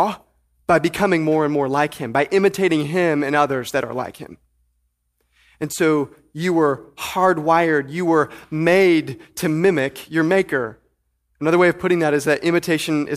by becoming more and more like Him, by imitating Him and others that are like Him. And so you were hardwired, you were made to mimic your Maker. Another way of putting that is that imitation is